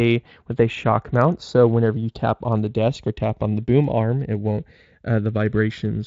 a with a shock mount, so whenever you tap on the desk or tap on the boom arm, it won't uh, the vibrations